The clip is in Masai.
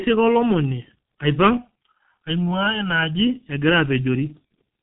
Eisika olomoni aipang' aing'uaa ina aaji egira apejori